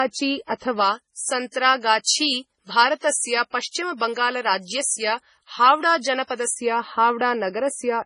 अथवा सन्तरागाछी, भारतस्य पश्चिमबङ्गालराज्यस्य हाव्ड़ाजनपदस्य हाव्ड़ा नगरस्य